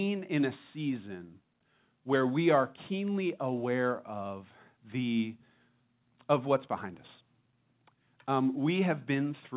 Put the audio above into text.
in a season where we are keenly aware of, the, of what's behind us. Um, we have been